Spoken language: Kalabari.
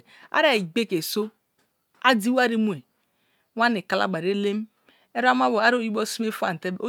asa igbe the so adi warn unde. klani kalabari elem eicbo ámábo a oyibo sime fmte be